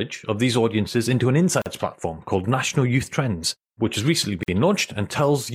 knowledge of these audiences into an insights platform called National Youth Trends, which has recently been launched and tells